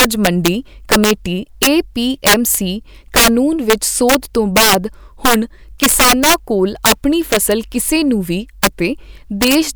ਮੰਡੀ committee A P M C ਕਾਨੂੰਨ ਵਿੱਚ ਸੋਧ ਤੋਂ ਬਾਅਦ, ਹੁਣ ਕਿਸਾਨਾਂ ਕੋਲ ਆਪਣੀ ਫ਼ਸਲ ਕਿਸੇ ਨੂੰ ਵੀ ਅਤੇ ਦੇਸ਼